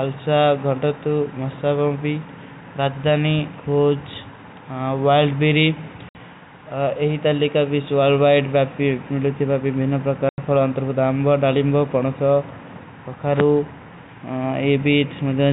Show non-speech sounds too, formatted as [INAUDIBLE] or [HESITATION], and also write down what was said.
ଫାଲ୍ସା, ଗଂଟତୁ, ମସ୍ସାଗଂପୀ, ରାଜଦାନୀ, ଖୋଜ, ଵାଲ୍ଡ ବୀରୀ, ଏହୀ ତାଲେକାବୀ, [HESITATION] ସୁଵାଲଵାଇଡ, ବାପୀ, ବିଲୂଚୀ ବାପୀ, ମେନା ପ୍ରକାରଫଲୋ, ଅଂତର।